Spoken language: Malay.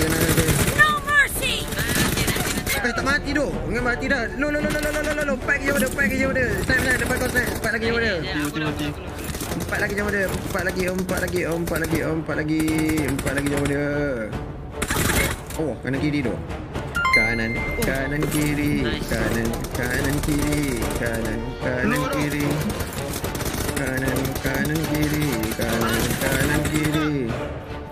kena ada tu. No mercy. Eh, tak mati tu. Enggak mati dah. Lo lo lo lo lo lo lo lo. Pack je order, pack je order. Time lah, depan kau time. Empat lagi order. Empat lagi jam order. Empat lagi, empat lagi, empat lagi, empat lagi, empat lagi jam order. Oh, kena kiri tu. Kena kiri tu kanan kanan kiri kanan kanan kiri kanan kanan kiri kanan kanan kiri kanan kanan kiri